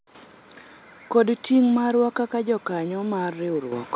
kod ting' marwa kaka jokanyo mar riwruok